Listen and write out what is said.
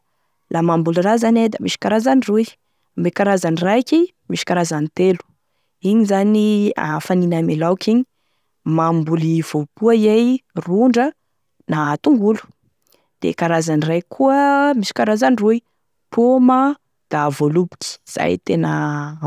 la mamboly raha zany iay da misy karazany roy: karazany raiky misy karazany telo iny zany faninay ame laoky igny: mamboly voapoa iay, rondra na tongolo; de karazany raiky koa misy karazany roy: paoma da voaloboky, zay tena